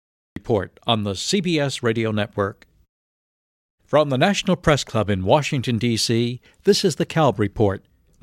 Report on the CBS Radio Network. From the National Press Club in Washington, D.C., this is the Kalb Report.